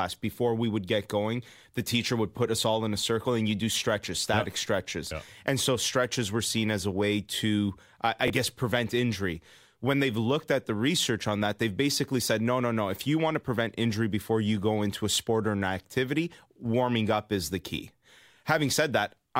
class before we would get going, the teacher would put us all in a circle and you do stretches, static yep. stretches. Yep. And so stretches were seen as a way to, I guess, prevent injury. When they've looked at the research on that, they've basically said, no, no, no. If you want to prevent injury before you go into a sport or an activity, warming up is the key. Having said that,